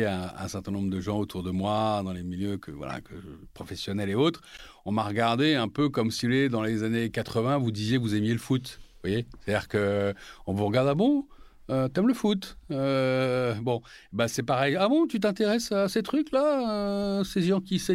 à, un certain nombre de gens autour de moi, dans les milieux que, voilà, que, professionnels et autres, on m'a regardé un peu comme si dans les années 80, vous disiez que vous aimiez le foot. voyez C'est-à-dire qu'on vous regarde, ah bon euh, t'aimes le foot euh, Bon, bah c'est pareil. Ah bon, tu t'intéresses à ces trucs-là euh, Ces gens qui